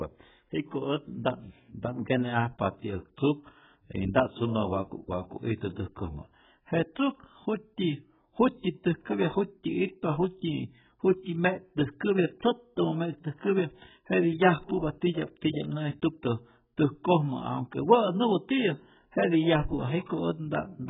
jiko' ät nta't nta't nkene'ajpa ti'yäk tzuk, y nta't sunpa wa'ku wa'ku ijtu täjkojmä, je tzuk jut'tyi ju't'tyi täjkäpya, jut'tyi itpa, jut'tyi me'k täjkäpya, tzät'tämä me'ktäjkäpya, jetij yajpä'pa titya'p titya'p nä'ijtuptä täjkojmä, aunque wa'nupä tiyä jetij yajpä'pa, jiko' ät nta't